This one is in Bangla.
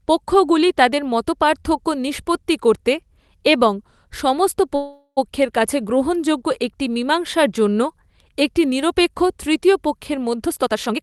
পক্ষগুলি তাদের মতপার্থক্য নিষ্পত্তি করতে এবং সমস্ত পক্ষের কাছে গ্রহণযোগ্য একটি মীমাংসার জন্য একটি নিরপেক্ষ তৃতীয় পক্ষের মধ্যস্থতার সঙ্গে